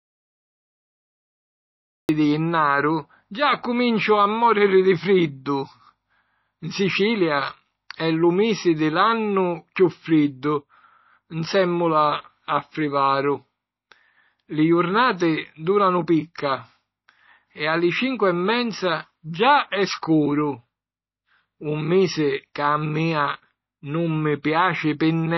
di Jinnaru già accuminciu a mòriri di friddu. 'N Sicilia è lu misi di l'annu chiù friddu, nsèmmula a frivaru. Li jurnati dùranu picca e a li cincu e menza già è scuru. Un misi ca a mia nun mi piaci pi